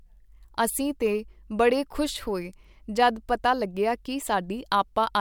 ਅਸੀਂ ਤੇ ਬੜੇ ਖੁਸ਼ ਹੋਏ ਜਦ ਪਤਾ ਲੱਗਿਆ ਕੀ ਸਾਡੀ ਆਪਾ